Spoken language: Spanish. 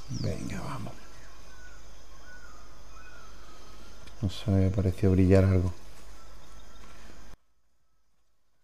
Venga, vamos. No sé, me pareció brillar algo.